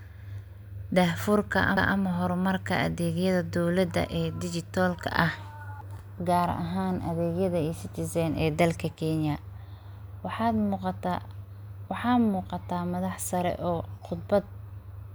dahfurka ama hormarka adegyada dowlada ee digitalka ah gar ahan adegyada E citizen ee dalka Kenya waxaa muqataa madax sare oo khudbad